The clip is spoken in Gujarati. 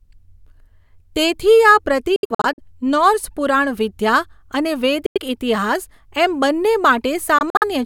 તેથી આ પ્રતિકવાદ નૉર્સ પુરાણવિદ્યા અને વેદિક ઇતિહાસ, એમ બંને માટે સામાન્ય